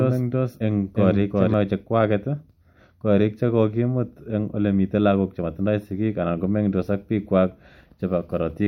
mengtos ing korick che ma kwak, korik che kokimut ing ole mii lagok che motindoi sigik anan mengtos ap pik kwak alak ap korotik